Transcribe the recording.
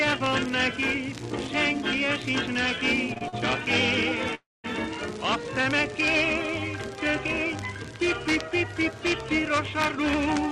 van neki, senki -e sincs neki, csak én. A szeme két pipi-pipi-pipi, piros a rúzs,